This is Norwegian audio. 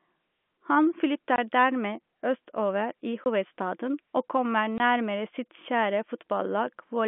Han flytter dermed østover i hovedstaden, og kommer nærmere sitt kjære fotballag